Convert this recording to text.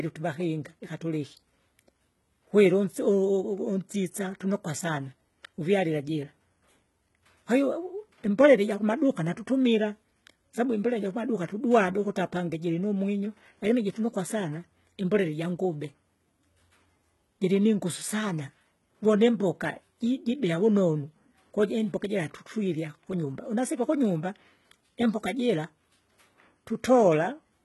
utuvakinga ikatuleki, kweri unse u- u- unsisa tunokwa sana, uvyalila jira. Kwahiyo imbolele ijakumaduka natutumila, sabu imbolela jakumaduka tudwadu ukuti apange jilinumwinyo, lakini jinutukwa sana, imbolela ijangube. Jiriningusu sana uvona imboka jijibea vunonu, kojimboka jira tutwirya kunyumba, unasike ukunyumba, imboka jira, tutola,